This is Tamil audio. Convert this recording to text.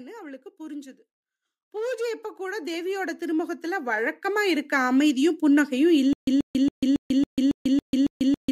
அவளுக்கு புரிஞ்சுது பூஜை இப்ப கூட தேவியோட திருமுகத்துல வழக்கமா இருக்க அமைதியும் புன்னகையும் இல்லை ரெண்டொரு